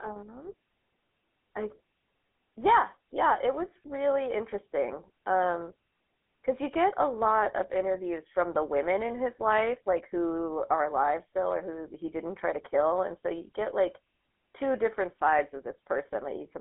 Um, I yeah, yeah, it was really interesting. Um, Because you get a lot of interviews from the women in his life, like who are alive still or who he didn't try to kill. And so you get like two different sides of this person that you can